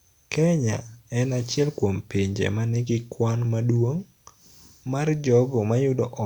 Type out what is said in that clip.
Kenya en achiel kuom pinje ma nigi kwan maduong� mar jogo ma yudo